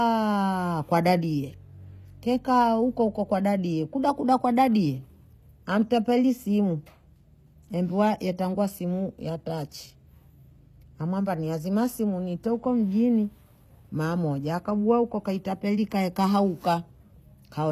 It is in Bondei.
kekaaaa kwa dadiye, kekaa huko huko kwa dadiye, kudakuda kwa dadiye amtapeli simu, embwa yetangwa simu ya tachi, amwamba niazima simu niite huko mjini maya moja, akagua huko kaitapeli kaeka hauka